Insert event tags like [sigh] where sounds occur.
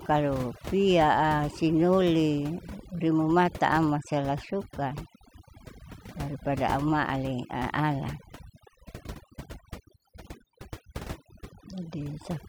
kalo pia a sinoli urmumata am masialasukan dari pada auma ali alan. [noise] jadi